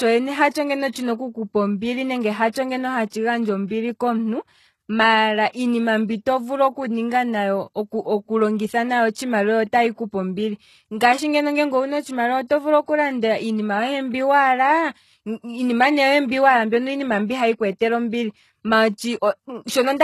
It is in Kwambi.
yene hatsho hatshi gandja ombili komuntu nenge tshina oku kupa ombili, maala iinima mbi to vulu okulongitha nayo otshimaliwa otayi kupe ombili, ngaashi nokuli nge owuna otshimaliwa oto vulu okulanda iinima yohe mbi waala, iinima yohe ne mbi waala iinima mbi hayi kweetele ombili, maala shono